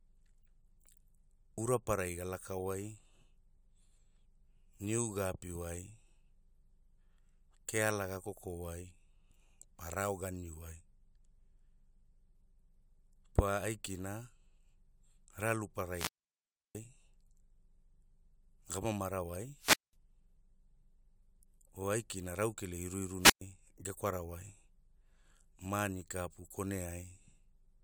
Ura parai ga laka wai, niu gaapi wai, keala ga koko wai, pa rau ga niu wai, pa aikina, aralu parai gama mara wai, oh aikina Raukele iruirunai, ga kwara wai, maani kapu kone ai,